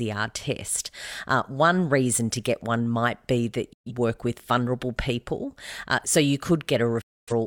test. Uh, one reason to get one might be that work with vulnerable people. Uh, so you could get a referral